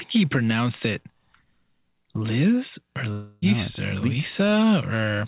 think he pronounced it Liz or Lise no, or Lise. Lisa or.